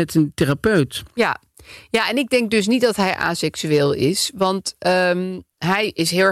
met een therapeut. Ja. ja, en ik denk dus niet dat hij aseksueel is, want ehm, hij is heel erg